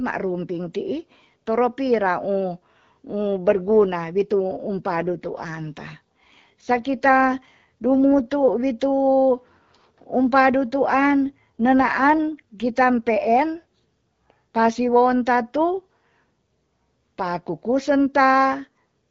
ma rumping ti'i toro pir berguna witu um padu tuan ta. sa kita dumutu witu umpadutuan ne naan kitam peen pa siwon ta tu pakukusen ta,